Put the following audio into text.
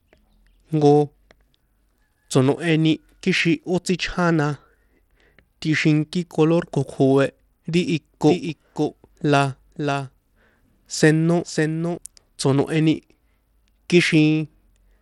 jnko tso̱noheni kixin ó tsíchjana tixinki color ri ko̱kjoe̱ ri iko la senó tso̱noheni kixin